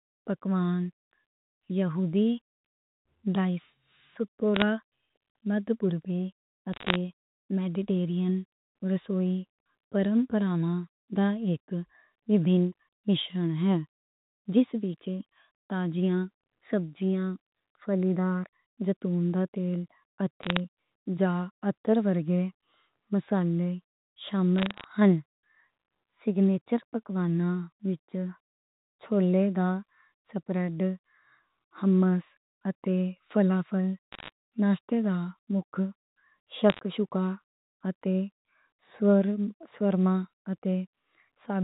پکوان، یہودی، diaspora, middle eastern اتے میڈیٹرینین ریجنل رسوئی روایتاں دا اک وکھرا ملاپ ہے۔ جس وچ تازیاں سبزیاں، پھلاں، زیتون دا تیل اتے زعتر ورگے مصالحے شامل ہن۔ سگنیچر پکواناں وچ چھولے دا سپریڈ، حمص اتے فلافل، ناشتہ دا مکھ، شک شوکا اتے شاورما اتے